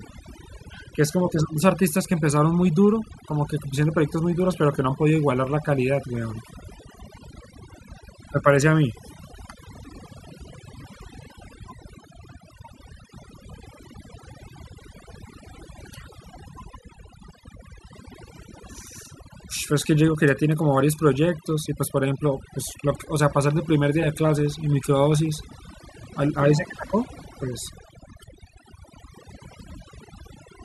que es como que son dos artistas que empezaron muy duro, como que haciendo proyectos muy duros, pero que no han podido igualar la calidad, weón. Me parece a mí. Pues es que yo digo que ya tiene como varios proyectos y pues, por ejemplo, pues, lo que- o sea, pasar del primer día de clases y microdosis al- a ese que sacó, pues,